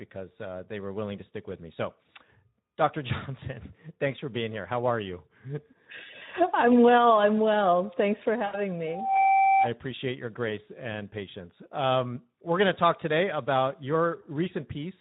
because uh, they were willing to stick with me. So, Dr. Johnson, thanks for being here. How are you? I'm well. I'm well. Thanks for having me. I appreciate your grace and patience. Um, we're going to talk today about your recent piece